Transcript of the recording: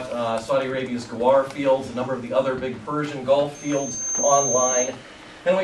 uh, Saudi Arabia's Ghawar fields, a number of the other big Persian Gulf fields online. And we